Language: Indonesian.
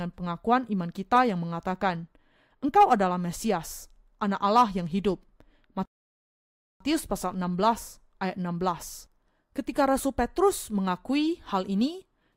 dengan pengakuan iman kita yang mengatakan, Engkau adalah Mesias, anak Allah yang hidup. Matius pasal 16 ayat 16. Ketika Rasul Petrus mengakui hal ini,